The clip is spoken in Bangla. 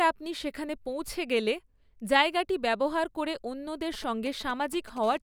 আপনি সেখানে পৌঁছে গেলে, জায়গাটি ব্যবহার করে অন্যদের সঙ্গে সামাজিক হওয়ার